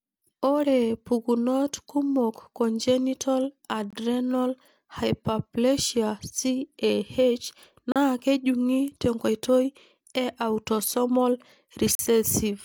Ore pukunot kumok congenital adrenal hyperplasia (CAH) na kejungi tenkoitoi e autosomal recessive.